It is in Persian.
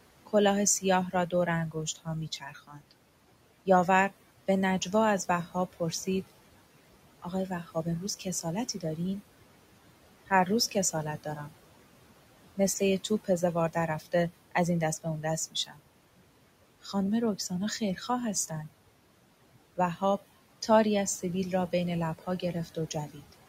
کلاه سیاه را دور انگشت ها میچرخاند. یاور به نجوا از وهاب پرسید آقای وهاب امروز کسالتی دارین؟ هر روز کسالت دارم. مثل یه توپ زوار رفته از این دست به اون دست میشم. خانم رکسانا خیرخواه هستند وهاب تاری از سبیل را بین لبها گرفت و جوید.